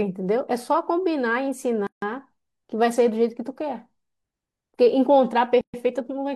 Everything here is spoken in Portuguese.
entendeu? É só combinar e ensinar que vai sair do jeito que tu quer. Porque encontrar a perfeita tu não vai